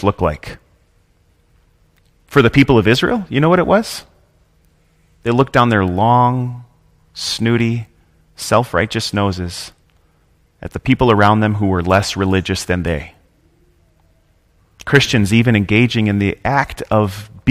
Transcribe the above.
look like? For the people of Israel, you know what it was? They looked down their long, snooty, self righteous noses at the people around them who were less religious than they. Christians, even engaging in the act of